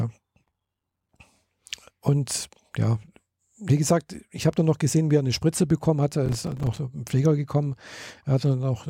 Und ja, wie gesagt, ich habe dann noch gesehen, wie er eine Spritze bekommen hat. Er ist noch ein Pfleger gekommen. Er hat dann auch